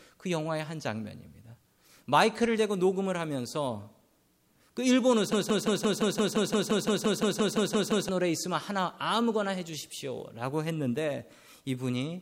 그 영화의 한 장면입니다. 마이크를 대고 녹음을 하면서 그 일본 노래 있으면 하나 아무거나 해 주십시오라고 했는데 이분이